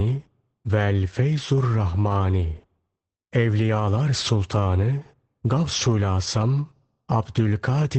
Vel Feyzur Rahmani Evliyalar Sultanı Gavsul Asam Abdülkadir